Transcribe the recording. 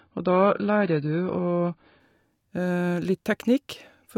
Og da lærer du å litt teknikk